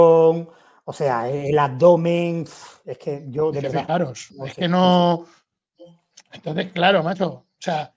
o sea, el abdomen, es que yo de Fijaros, es que no, entonces, claro, macho, o sea,